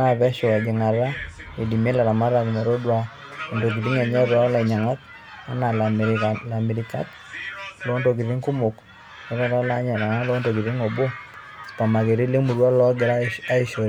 naa pesho ejingata, eidimia laramatak metoduai intokitin enye too lainyiankak, enaa lamirak loontokitin kumok, ilatakweniak, lanyiankak loontokitin eboo o supamaketi lemurua loogira aasishore